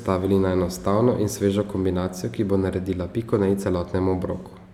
stavili na enostavno in svežo kombinacijo, ki bo naredila piko na i celotnemu obroku.